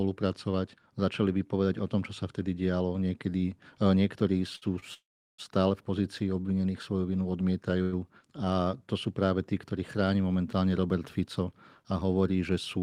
spolupracovať, začali vypovedať o tom, čo sa vtedy dialo. Niekedy, niektorí sú stále v pozícii obvinených, svoju vinu odmietajú. A to sú práve tí, ktorí chráni momentálne Robert Fico a hovorí, že sú